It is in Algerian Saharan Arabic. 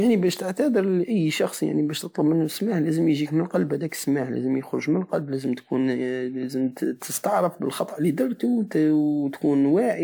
يعني بش تعتادر لاي شخص يعني بش تطلب منو السماح لازم يجيك مالقلب هداك السماح لازم يخرج مالقلب لازم تكون- لازم تستعرف بالخطئ الي درتو وكون واعي